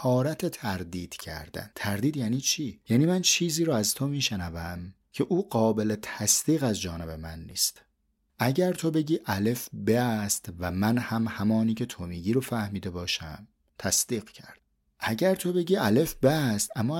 مهارت تردید کردن. تردید یعنی چی؟ یعنی من چیزی رو از تو میشنوم که او قابل تصدیق از جانب من نیست. اگر تو بگی الف به است و من هم همانی که تو میگی رو فهمیده باشم، تصدیق کرد. اگر تو بگی الف بست اما